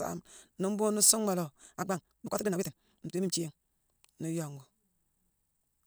saama, nii mbhuugh nuu suunghma laawo ak bangh, nuu kottu dhii naa wiitine, mbéémigne nthiigh nuu yongu.